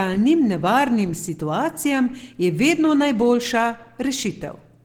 nevarnim situacijam je vedno najboljša rešitev!